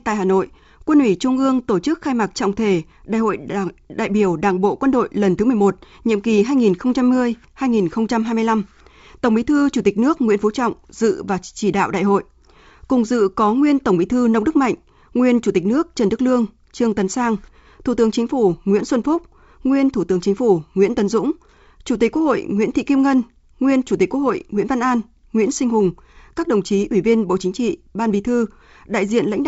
tại Hà Nội, Quân ủy Trung ương tổ chức khai mạc trọng thể Đại hội Đảng, đại biểu Đảng bộ Quân đội lần thứ 11, nhiệm kỳ 2020-2025. Tổng Bí thư Chủ tịch nước Nguyễn Phú Trọng dự và chỉ đạo đại hội. Cùng dự có nguyên Tổng Bí thư Nông Đức Mạnh, nguyên Chủ tịch nước Trần Đức Lương, Trương Tấn Sang, Thủ tướng Chính phủ Nguyễn Xuân Phúc, nguyên Thủ tướng Chính phủ Nguyễn Tấn Dũng, Chủ tịch Quốc hội Nguyễn Thị Kim Ngân, nguyên Chủ tịch Quốc hội Nguyễn Văn An, Nguyễn Sinh Hùng, các đồng chí Ủy viên Bộ Chính trị, Ban Bí thư, đại diện lãnh